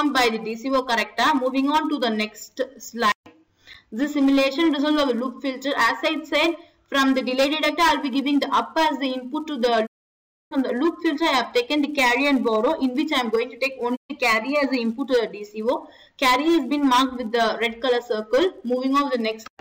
by the DCO corrector. Ah? Moving on to the next slide. The simulation result of a loop filter. As I said, from the delay detector, I'll be giving the up as the input to the From the loop filter, I have taken the carry and borrow, in which I'm going to take only the carry as the input to the DCO. Carry has been marked with the red color circle. Moving on to the next slide.